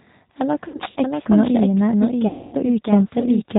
Eller kanskje x'ene og y'ene ikke så ukjente likevel.